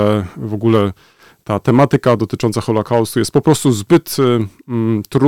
że w ogóle ta tematyka dotycząca Holokaustu jest po prostu zbyt y, mm,